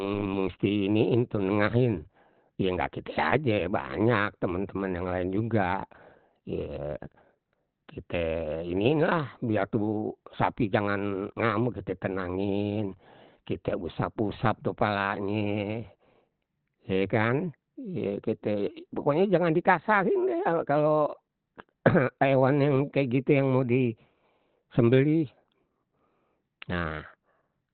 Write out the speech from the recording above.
mesti iniin tu nengahin, ya nggak kite aje banyak, teman teman yang lain juga. Ya kite iniin lah biar tuh sapi jangan ngamuk kite tenangin, kite usap usap tuh palanye ye kan. Ye kite pokoknye jangan dikasarin deh kalo ewan yang kayak gitu yang mau di sembelih. Nah,